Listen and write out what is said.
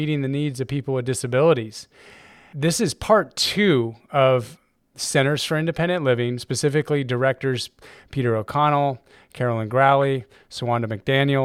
meeting the needs of people with disabilities. This is part two of Centers for Independent Living, specifically directors Peter O'Connell, Carolyn Growley, Sawanda McDaniel,